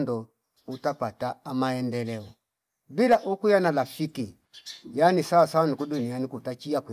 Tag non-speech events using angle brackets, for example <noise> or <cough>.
<noise> utapata amaendeleo bila ukuya na lafiki <noise> yani sawasawa niku duniani kutachia